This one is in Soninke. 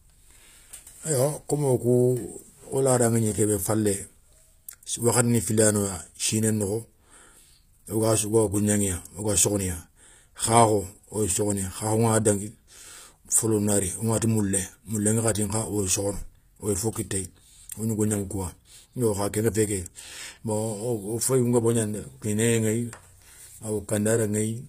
Eywa comme wokou wo lada ngagni kébé falé, wakhatini fili yanoya siné nokho, wogassou woga golgaŋiya woga sokhononiya khaakho oyi sokhoniya khakhon gana dangui, folonari wonati moulé, moulen ŋakhati nkha woye sokhono, woy fo kitéye, wo gni golgnaŋa kouwa yo kha kengafé ké, wo féyou ngobo gnani kinéyé ŋayi, aw kandara ŋéyi,